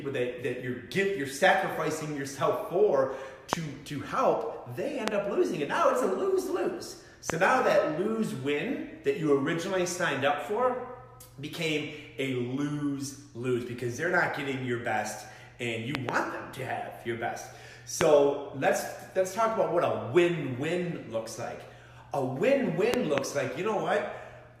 that, that you're give, you're sacrificing yourself for to, to help, they end up losing. And now it's a lose-lose. So now that lose-win that you originally signed up for became a lose-lose because they're not getting your best and you want them to have your best. So let's let's talk about what a win-win looks like. A win-win looks like, you know what?